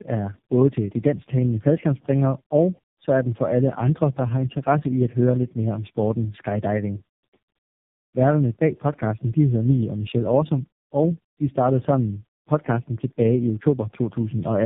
er både til de dansktalende faldskamtspringere, og så er den for alle andre, der har interesse i at høre lidt mere om sporten skydiving. Værterne bag podcasten de hedder Mie og Michelle Awesome, og de startede sammen podcasten tilbage i oktober 2018.